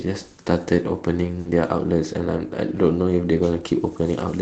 just started opening their outlets and I'm I don't know if they gonna keep opening outlets